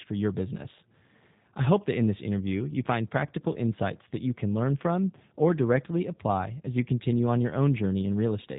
for your business. I hope that in this interview, you find practical insights that you can learn from or directly apply as you continue on your own journey in real estate.